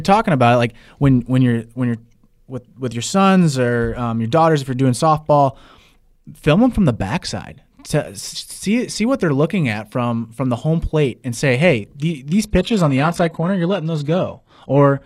talking about it, like when when you're when you're with with your sons or um, your daughters, if you're doing softball, film them from the backside to see see what they're looking at from from the home plate and say, hey, the, these pitches on the outside corner, you're letting those go, or